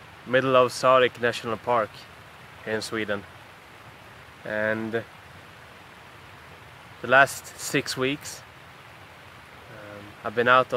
middle of Sarek National Park here in Sweden. And the last six weeks um, I've been out